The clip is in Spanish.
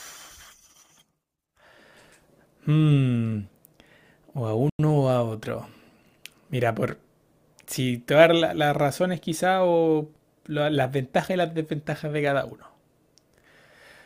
Hmm, o a uno o a otro. Mira, por. Si te voy a dar la- las razones quizá o la- las ventajas y las desventajas de cada uno.